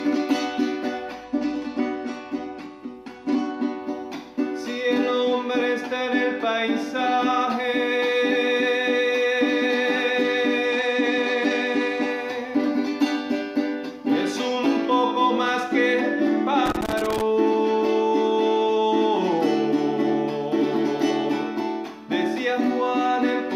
en el paisaje. Es un poco más que pájaro. Decía Juan el